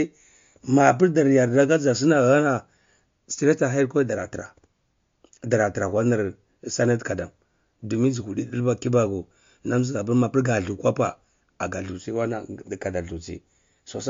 ma-pir dargar da kaja, sinam tinda hahya, straitti high court tidara tireh dara tireh akwa nir senate gadnan dumin zi kurta ditba kibaku nam ndya mapir gat u kwapa, aga lukhi wanan kappa luchi so